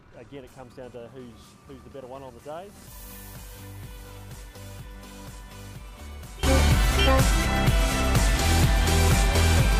again, it comes down to who's who's the better one on the day.